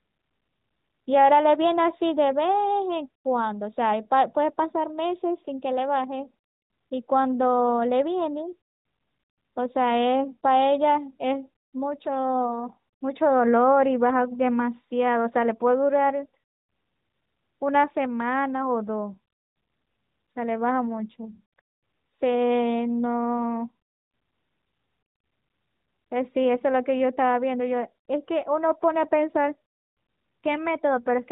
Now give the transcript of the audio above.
Y ahora le viene así de vez en cuando. O sea, y pa- puede pasar meses sin que le baje. Y cuando le viene, o sea, es para ella es mucho, mucho dolor y baja demasiado. O sea, le puede durar una semana o dos. O sea, le baja mucho. Se no. Eh, sí, eso es lo que yo estaba viendo. Yo, es que uno pone a pensar qué método, pero es